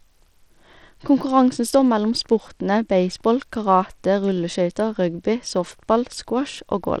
Konkurransen står mellom sportene baseball, karate, rulleskøyter, rugby, softball, squash og